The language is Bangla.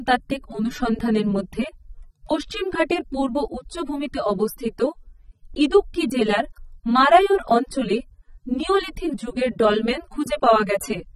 প্রত্নতাত্ত্বিক অনুসন্ধানের মধ্যে পশ্চিমঘাটের পূর্ব উচ্চভূমিতে অবস্থিত ইদুক্কি জেলার মারায়ুর অঞ্চলে নিওলিথিক যুগের ডলমেন খুঁজে পাওয়া গেছে।